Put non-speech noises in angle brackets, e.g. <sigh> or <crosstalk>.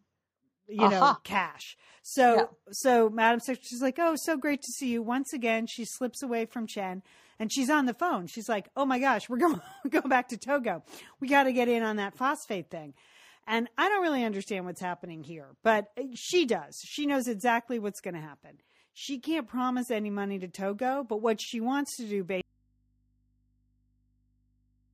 you uh-huh. know cache so yeah. so madam secretary's like oh so great to see you once again she slips away from chen and she's on the phone she's like oh my gosh we're <laughs> going go back to togo we got to get in on that phosphate thing and i don't really understand what's happening here but she does she knows exactly what's going to happen she can't promise any money to Togo, but what she wants to do she